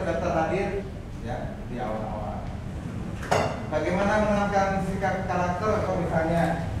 daftar hadir ya di awal-awal. Bagaimana menanamkan sikap karakter? misalnya